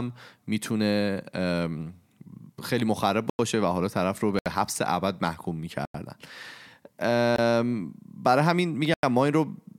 میتونه خیلی مخرب باشه و حالا طرف رو به حبس ابد محکوم میکردن برای همین میگم ما این رو